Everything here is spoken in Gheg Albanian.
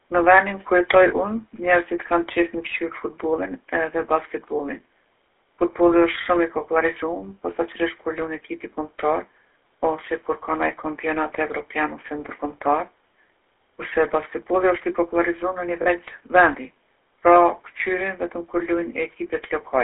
Në venin ku jetoj unë njerzit kanë qejf me kqyr futbollin edhe basketbollin. Futbolli osht shumë i popullarizum, posaçërisht kur lun ekipi kombtar ose kur ka naj kampionat evropian ose ndërkombtar, kurse basketbolli osht i popullarizum në nivel vendi, pra kqyrin vetëm kur lujn ekipet lokale.